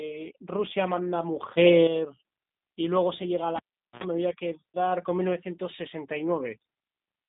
Rusia manda mujer, y luego se llega a la me voy a quedar con 1969,